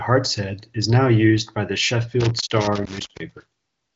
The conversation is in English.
Hartshead is now used by the "Sheffield Star" newspaper.